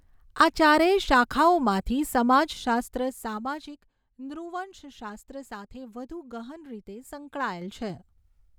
આ ચારેય શાખાઓમાંથી સમાજશાસ્ત્ર સામાજિક નૃવંશશાસ્ત્ર સાથે વધુ ગહન રીતે સંકળાયેલ છે.